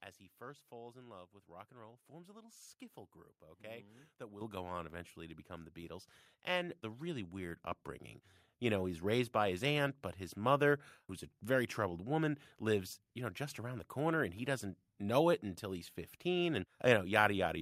as he first falls in love with rock and roll, forms a little skiffle group, okay, mm-hmm. that will go on eventually to become the Beatles, and the really weird upbringing. You know, he's raised by his aunt, but his mother, who's a very troubled woman, lives, you know, just around the corner, and he doesn't know it until he's 15 and you know yada yada